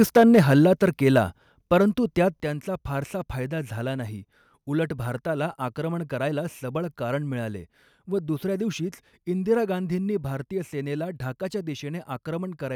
पाकिस्तानने हल्ला तर केला परंतु त्यात त्यांचा फारसा फायदा झाला नाही उलट भारताला आक्रमण करायला सबळ कारण मिळाले व दुसऱ्या दिवशीच इंदिरा गांधींनी भारतीय सेनेला ढाकाच्या दिशेने आक्रमण